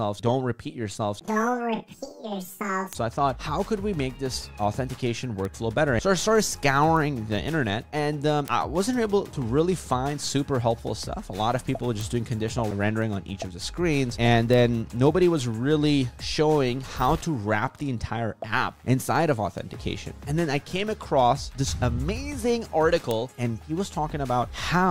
don't repeat yourselves. Don't repeat yourselves. So I thought, how could we make this authentication workflow better? So I started scouring the internet and um, I wasn't able to really find super helpful stuff. A lot lot of people were just doing conditional rendering on each of the screens. And then nobody was really showing how to wrap the entire app inside of authentication. And then I came across this amazing article and he was talking about how